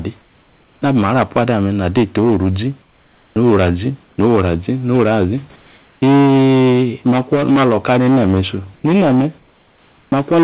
Nabi maro apuade ame̱ nadeta oworu zi noru azi, noru azi mali okora ine̱me̱so, nineme makwa